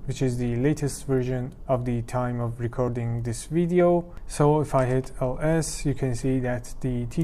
which is the latest version of the time of recording this video. So if I hit ls you can see that the